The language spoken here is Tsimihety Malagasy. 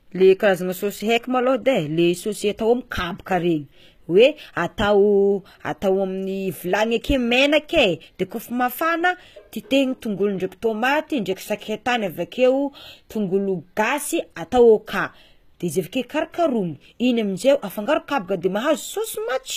Le karazagna saosy heky malôha edy e le saosy atao amy kabaka regny hoe atao atao amin'ny vilany ake menaka e, de kôfa mafana titehiny tongolo ndraiky tômaty ndraiky sakaitany avakeo tongolo gasy atao ôka de izy avike karokaroana igny amizay afangaro kabaka de mahazo saosy matsiro.